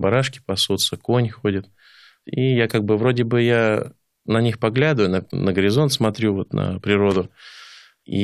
барашки пасутся, конь ходит, и я как бы вроде бы я на них поглядываю, на, на горизонт смотрю, вот на природу.